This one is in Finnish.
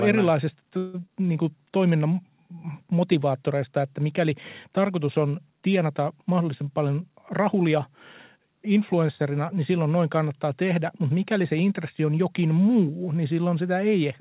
erilaisista, niin kuin toiminnan motivaattoreista, että mikäli tarkoitus on tienata mahdollisimman paljon rahulia influencerina, niin silloin noin kannattaa tehdä, mutta mikäli se intressi on jokin muu, niin silloin sitä ei ehkä